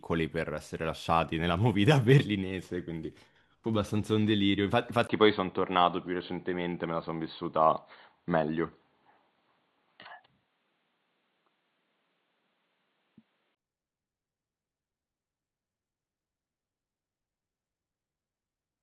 piccoli per essere lasciati nella movida berlinese, quindi fu abbastanza un delirio. Infa- Infatti, poi sono tornato più recentemente, me la sono vissuta meglio.